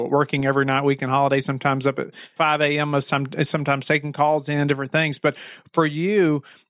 working every night, weekend, holiday. Sometimes up at five a.m. Most time, sometimes taking calls in different things. But for you,